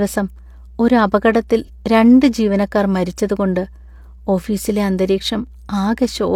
ദിവസം ഒരു അപകടത്തിൽ രണ്ട് ജീവനക്കാർ മരിച്ചതു കൊണ്ട് ഓഫീസിലെ അന്തരീക്ഷം ആകെ